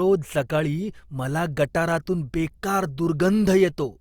सकाळी मला गटारातून बेकार दुर्गंध येतो.